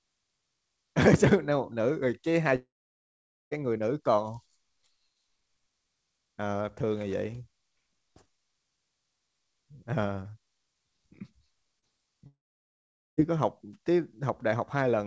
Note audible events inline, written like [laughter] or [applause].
[laughs] Sao nam một nữ rồi cái hai cái người nữ còn không? Ờ, thường là vậy Ờ, ngày chứ có học chứ học đại học hai lần